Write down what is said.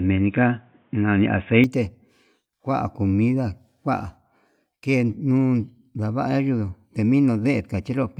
meninga nani aceite kua comida kua uun ndavayu teñinu deen akchenro